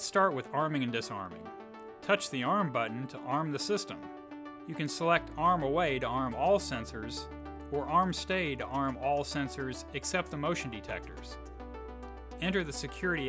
start with arming and disarming. Touch the arm button to arm the system. You can select arm away to arm all sensors, or arm stay to arm all sensors except the motion detectors. Enter the security